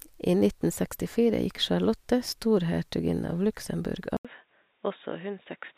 I 1964 gikk Charlotte, storhertuginne av Luxembourg, av, også hun